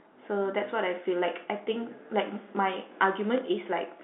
so that's what I feel like I think like my argument is like